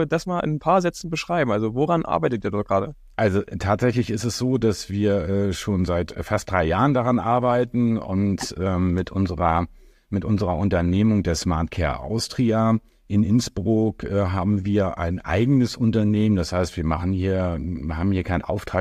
das mal in ein paar Sätzen beschreiben? Also woran arbeitet ihr da gerade? Also tatsächlich ist es so, dass wir äh, schon seit äh, fast drei Jahren daran arbeiten und ähm, mit unserer mit unserer Unternehmung der Smart Care Austria in Innsbruck äh, haben wir ein eigenes Unternehmen. Das heißt, wir machen hier, haben hier keinen Auftrag